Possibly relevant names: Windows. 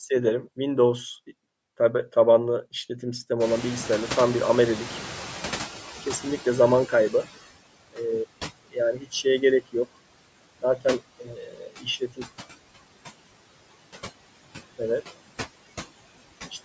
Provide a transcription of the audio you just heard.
ederim. Windows tab- tabanlı işletim sistemi olan bilgisayarla tam bir amelelik. Kesinlikle zaman kaybı. E, yani hiç şeye gerek yok. Zaten e, işletim evet. İşte